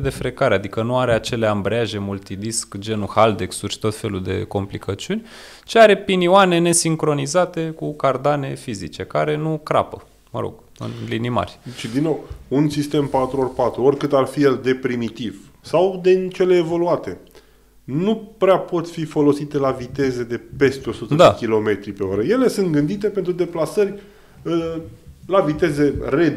de frecare, adică nu are acele ambreiaje multidisc, genul Haldex-uri și tot felul de complicăciuni, ci are pinioane nesincronizate cu cardane fizice, care nu crapă, mă rog, în linii mari. Și din nou, un sistem 4x4, oricât ar fi el de primitiv sau de cele evoluate, nu prea pot fi folosite la viteze de peste 100 da. de km pe oră. Ele sunt gândite pentru deplasări ă, la viteze